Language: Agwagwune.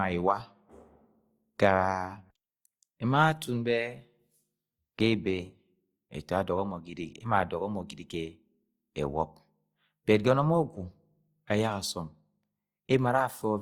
Iwa ga a emo atun bẹ ga ebe eto ye adọgọ mo girige emo adọgọ mọ girige ẹwọb bẹt ga enom ọgwu asom ara afe ọvan